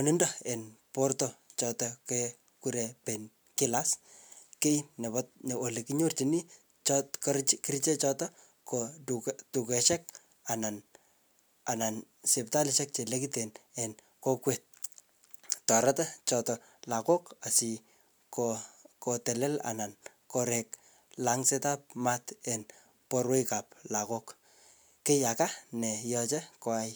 ng'wanindo en porto chotok kekure painkillers. Kiy nebo ne ole kinyorchini chot kerichek chotok ko duke-dukeshek anan sipitalishek che nekiten en kokwet. Toreto chotok lagok asiko kotelel anan korek langset ap maaat eng porwek ap lagok. Kiy aga neyache koai